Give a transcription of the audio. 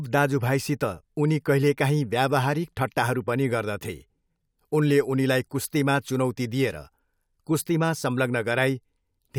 दाजुभाइसित उनी कहिलेकाहीँ व्यावहारिक ठट्टाहरू पनि गर्दथे, उनले उनीलाई कुस्तीमा चुनौती दिएर कुस्तीमा संलग्न गराई